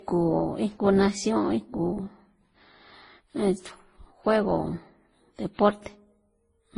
ku inku nacio inku juego deporte